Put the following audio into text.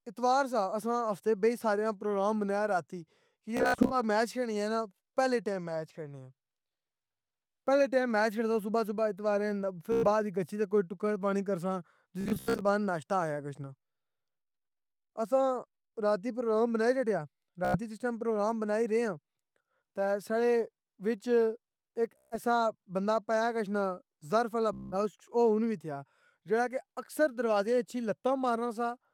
اتوار سہ اساں ہفتے بي ساریاں نال پروگرام بنایا راتی، جیڑا صبح میچ کھیڈنی اے نہ، پہلے ٹیم میچ کھیڈنی اے۔ پہلے ٹیم مییچ جیڑا سا صبح صبح اتوارے فرتہ فر باہر ای گچھي تہ کوئی ٹکّر پانی کرساں، جیسے اُستوں بعد ناشتہ ائی گشنہ۔ اساں راتی پروگرام بنائی لیٹیا، راتی جِس ٹیم پروگرام بنائی رے آں، تہ ساڈے وِچ ایک ایسا بندہ پے گشنہ ظرف الا او ہن وی تھیا۔ جیڑا کہ اکثر دروازے اچ ای لتاں مارنا سہ